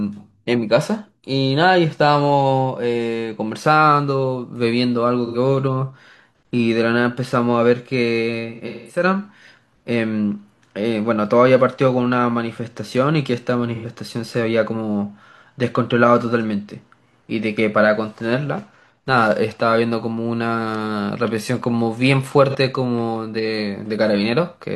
en mi casa. Y nada, y estábamos eh, conversando, bebiendo algo otro. Y de la nada empezamos a ver que en Instagram, em, eh, bueno, todo había partido con una manifestación y que esta manifestación se había como descontrolado totalmente. Y de que para contenerla, nada, estaba viendo como una represión como bien fuerte como de, de carabineros, que